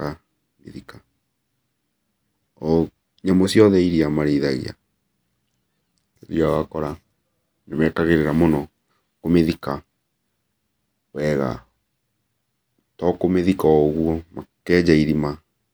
magathika, o nyamũ ciothe iria marĩithagia, nĩ ũthiaga ũgakora nĩ mekagĩrĩra mũno, kũmĩthika wega, to kũmĩthika o ũguo, makenja irima